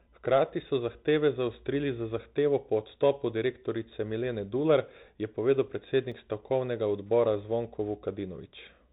Hkrati so zahteve zaostrili z zahtevo po odstopu direktorice Milene Dular, je povedal predsednik stavkovnega odbora Zvonko Vukadinovič.